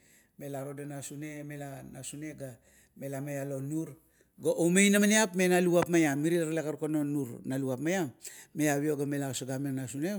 mela todang na sune, ga mela na sune mela maialo nur ga omai inamaniap me na luvap, maiam mirie la karukan onur na luup malavio